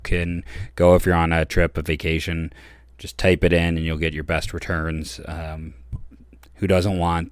can go if you're on a trip, a vacation. Just type it in and you'll get your best returns. Um, who doesn't want